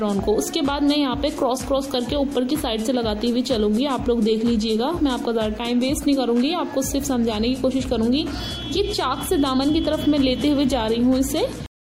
को उसके बाद मैं यहाँ पर क्रॉस क्रॉस करके ऊपर की साइड से लगाती हुई चलूँगी आप लोग देख लीजिएगा मैं आपका ज़्यादा टाइम वेस्ट नहीं करूँगी आपको सिर्फ समझाने की कोशिश करूँगी कि चाक से दामन की तरफ मैं लेते हुए जा जा रही हूँ इसे